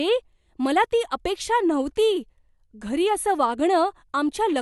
मला ती अपेक्षा नव्हती. घरी असं वागणं आमच्या